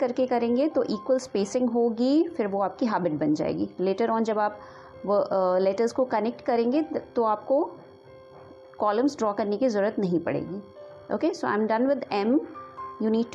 करके करेंगे तो इक्वल स्पेसिंग होगी फिर वो आपकी हैबिट बन जाएगी लेटर ऑन जब आप वो लेटर्स uh, को कनेक्ट करेंगे तो आपको कॉलम्स ड्रॉ करने की ज़रूरत नहीं पड़ेगी okay so I am done with m you need